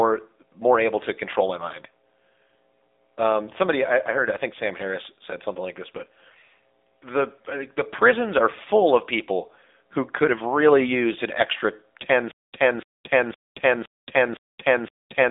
more able to control my mind. Um, somebody I, I heard, I think Sam Harris said something like this, but the the prisons are full of people who could have really used an extra ten